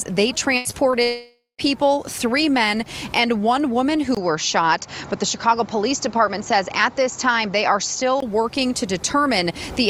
they transported people three men and one woman who were shot. But the Chicago Police Department says at this time they are still working to determine the